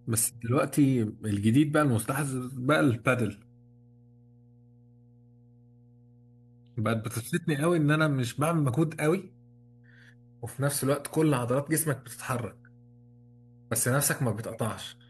بس دلوقتي الجديد بقى المستحدث بقى البادل بقت بتبسطني قوي ان انا مش بعمل مجهود قوي وفي نفس الوقت كل عضلات جسمك بتتحرك بس نفسك ما بتقطعش